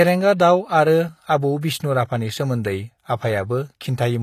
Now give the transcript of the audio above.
फेंरेगा दाव आरो आबौ बिष्णु राभानि सोमोन्दै आफायाबो खिन्थायोमोन